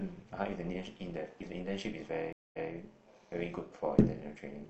huh) if the in the if the internship is very very good for intentional training